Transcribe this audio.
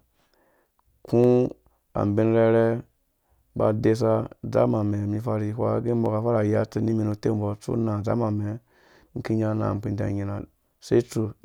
ku abin karhe ba desa dzam amɛ mi farhi hwa agɛ mbo ka farha yei atsen rhimi nu tepmbɔ, mbɔ tsu na dzam amɛ miki nyha na miki dɛ nyirha setsu?